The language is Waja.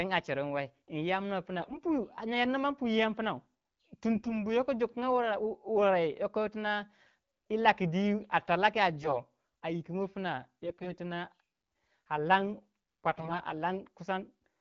acirin in puyiyon punou tum tum bu yoko jokonga wurai wai tokoyintina yi lakidi a joh a yikongo punou yo yitina a lan kwotwamba kusan